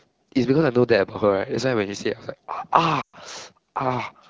it's because I know that about her right that's why when she say right I was like uh ah ah ah